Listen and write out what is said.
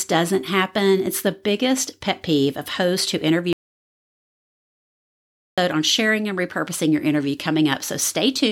doesn't happen. It's the biggest pet peeve of hosts who interview episode on sharing and repurposing your interview coming up, so stay